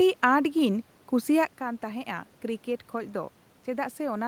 ᱟᱴᱜᱤᱧ ᱠᱩᱥᱤᱭᱟᱜ ᱠᱟᱱᱛᱟᱦᱮᱸᱜᱼᱟ ᱠᱨᱤᱠᱮᱴ ᱠᱷᱚᱡᱫᱚ ᱪᱮᱫᱟᱜᱥᱮ ᱚᱱᱟᱫᱚ